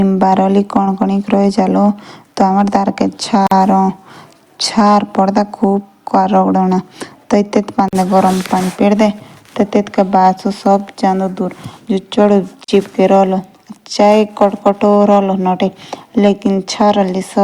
जलो दगोये।